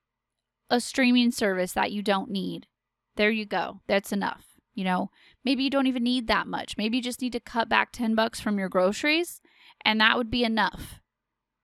a streaming service that you don't need. There you go. That's enough. You know, maybe you don't even need that much. Maybe you just need to cut back 10 bucks from your groceries, and that would be enough